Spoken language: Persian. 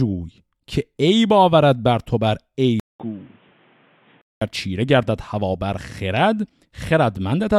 مجوی که عیب آورد بر تو بر عیب گوی وگر چیره گردد هوا بر خرد خردمندت